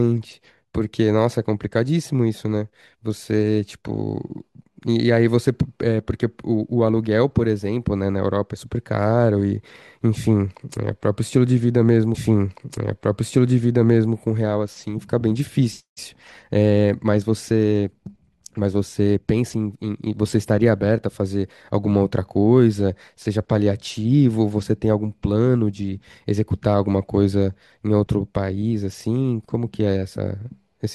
Porque, nossa, é complicadíssimo isso, né? Você, tipo. E e aí você, é, porque o, o aluguel, por exemplo, né, na Europa é super caro e, enfim, é, o próprio estilo de vida mesmo com real assim fica bem difícil. É, mas você Mas você pensa em, em- em- você estaria aberta a fazer alguma outra coisa, seja paliativo, você tem algum plano de executar alguma coisa em outro país, assim? Como que é essa, esse-